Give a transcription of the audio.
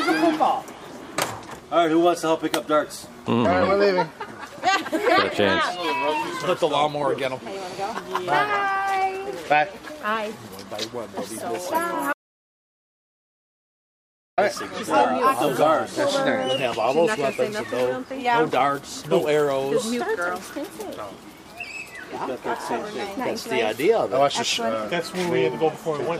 the football? All right, who wants to help pick up darts? Mm -hmm. All right, we're leaving. a chance. Put the lawnmower again. Hey, you want to go? Yeah. Bye. Bye. Bye. By one, so How What? No darts. No, no darts, no arrows. That's, that's, same that's the idea of it. Oh, that's, just, uh, that's where we had to go before we went